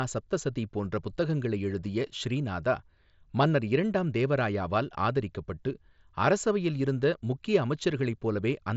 சப்த சதி போன்ற புத்தகங்களை எழுதிய ஸ்ரீநாதா, மன்னர் இரண்டாம் தேவ ராயாவால் ஆதரிக்கப்பட்டு அரசவையில் இருந்த முக்கிய அமைச்சர்களைப் போலவே